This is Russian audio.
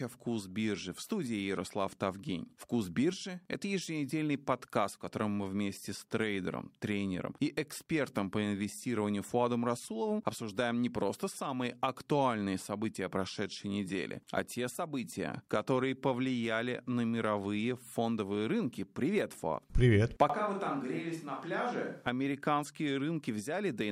«Вкус биржи» в студии Ярослав Тавгень. «Вкус биржи» — это еженедельный подкаст, в котором мы вместе с трейдером, тренером и экспертом по инвестированию Фуадом Расуловым обсуждаем не просто самые актуальные события прошедшей недели, а те события, которые повлияли на мировые фондовые рынки. Привет, Фуад! Привет! Пока вы там грелись на пляже, американские рынки взяли да и